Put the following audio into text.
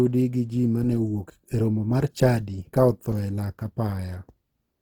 oyudi gi ji mane owuok e romo mar chadi ka otho e lak apaya.